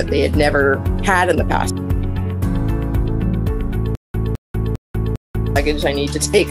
they had never had in the past luggage I need to take